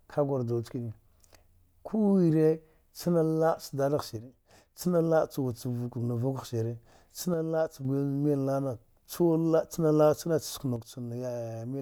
ka gwre juwa ncikene ku wire tsina laba cha dadagha sire, tsina laba na wude vku sire, tsina laba cha mililana, tsina laba ga sumuke na yaya